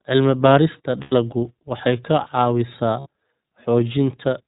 Cilmi-baarista dalaggu waxay ka caawisaa xoojinta